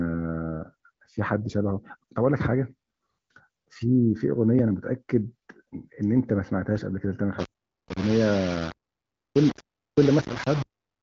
آه، في حد شبهه طب اقول لك حاجه في في اغنيه انا متاكد ان انت ما سمعتهاش قبل كده لتامر حسني اغنيه كل كل ما اسال حد